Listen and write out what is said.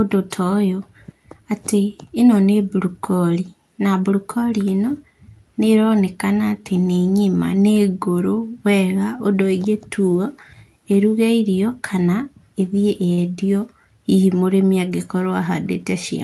ũndũ ta ũyũ, atĩ ĩno nĩ mburokori, na mburokori ĩno, nĩronekana atĩ nĩ ngima nĩ ngũrũ wega ũndũ ĩngĩtuo, ĩruge irio, kana ĩthiĩ yendio hihi mũrĩmi angĩkorwo ahandĩte cia